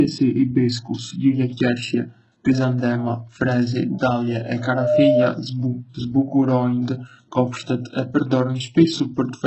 si hibiskus, lule qershie, krizantema, fresi, dahlie e karafila zbukurojndë kopshtet e përdoren shpissu për të